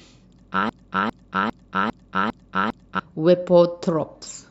I Vapodrops